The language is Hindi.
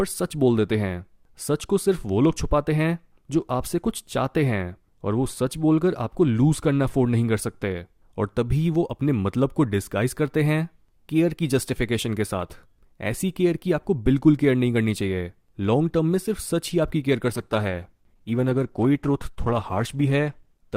पर सच बोल देते हैं सच को सिर्फ वो लोग छुपाते हैं जो आपसे कुछ चाहते हैं और वो सच बोलकर आपको लूज करना अफोर्ड नहीं कर सकते और तभी वो अपने मतलब को डिस्गाइज करते हैं केयर की जस्टिफिकेशन के साथ ऐसी केयर की आपको बिल्कुल केयर नहीं करनी चाहिए लॉन्ग टर्म में सिर्फ सच ही आपकी केयर कर सकता है इवन अगर कोई ट्रुथ थोड़ा हार्श भी है